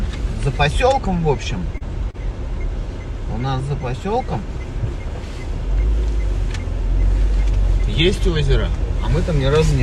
За поселком, в общем, у нас за поселком есть озеро, а мы там ни разу не